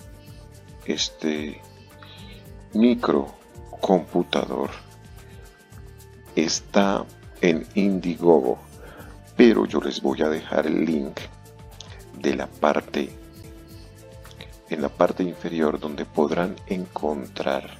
este microcomputador está en Indiegogo, pero yo les voy a dejar el link de la parte en la parte inferior donde podrán encontrar